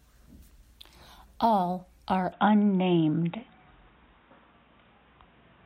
All are unnamed.